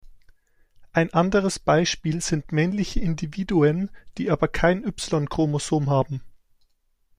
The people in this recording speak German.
Ein anderes Beispiel sind männliche Individuen, die aber kein Y-Chromosom haben.